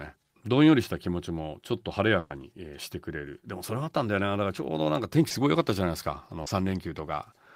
ねどんよりした気持ちもちょっと晴れやかに、えしてくれるでもそれもあったんだよねだからちょうどなんか天気すごい良かったじゃないですかあの3連休とか